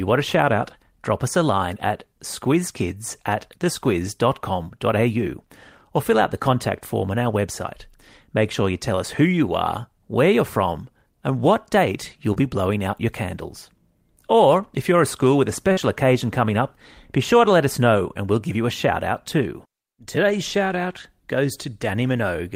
you want a shout out, drop us a line at squizkids at thesquiz.com.au or fill out the contact form on our website. Make sure you tell us who you are, where you're from, and what date you'll be blowing out your candles. Or if you're a school with a special occasion coming up, be sure to let us know and we'll give you a shout out too. Today's shout out goes to Dannii Minogue